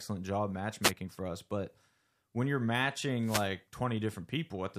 excellent job matchmaking for us. But when you're matching like 20 different people at the